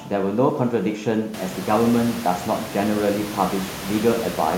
there was no contradiction as the government does not generally publish legal advice